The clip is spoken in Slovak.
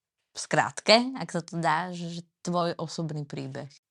v skrátke, ak sa to dá, že, že tvoj osobný príbeh.